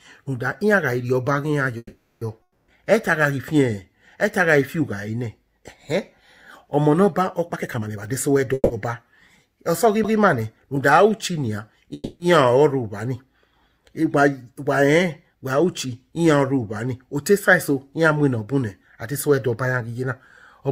nuda iyara iri ọba rin ayọ ẹtara ìfihàn ẹtara ìfihùrà ẹnẹ ọmọ náà bá ọpá kẹkà màmẹwà dẹsẹwẹdọba ọsọrí mànẹ nuda auchi nìyà ìyàn ọrọ wà ní ìgbà yẹn wà auchi ìyàn ọrọ wà ní òtẹsáìsọ ìyàn mìíràn bùnẹ àdẹsẹwẹdọba yàrá yìí náà